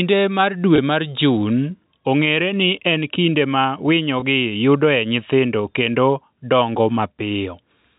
Kinde mar dwe mar Jun ong’ere ni en kinde ma winyogi yudoe nyithindo kendo dongo mapiyo.